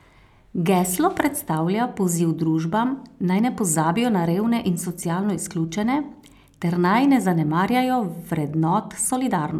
Geslo predstavlja poziv družbam, naj ne pozabijo na revne in socialno izključene ter naj ne zanemarjajo vrednot solidarnosti.